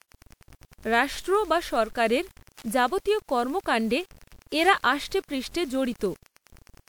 রাষ্ট্র বা সরকারের যাবতীয় কর্মকাণ্ডে এঁরা আষ্টেপৃষ্ঠে জড়িত